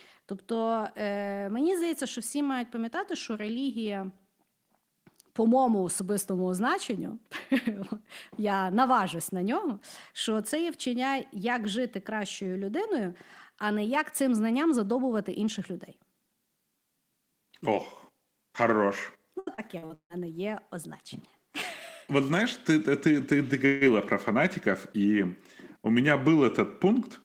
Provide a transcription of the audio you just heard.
Тобто е, мені здається, що всі мають пам'ятати, що релігія. По моєму особистому значенню, я наважусь на нього, що це є вчення, як жити кращою людиною, а не як цим знанням задобувати інших людей. Ох, хорош. Ну, таке от в мене є означення. Вот знаешь, ты, ты, ты, ты говорила про фанатиков, и у меня был этот пункт,